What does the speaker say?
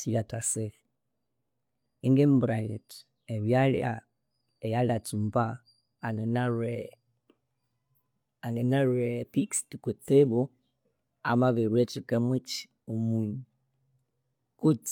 sibyathasiha, ingimubira nyithi ebyalya eyalyatsumba ananalhwe ananalwe pixed kutsibu amabirirwa erithekamyaki omunyu. Kutse